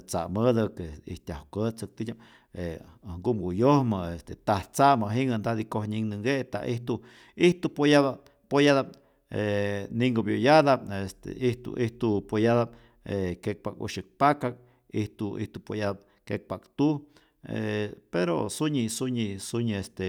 tza'mätäk, este ijtyaju kotzäk titya'p e äj kumku'yojmä este tajtza'mä jinhä ntati koj nyinhnänhke'ta, ijtu ijtu poyata'p poyata'p ninhkä pyoyata'p, este ijtu ijtu poyata'p ee kekpa'k usyäk paka'k, ijtu ijtu poyata'p kekpa'k tuj ee pero sunyi sunyi sunyi este